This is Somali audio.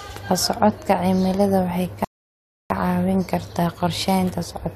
La socodka cimilada waxay kaa caawin kartaa qorsheynta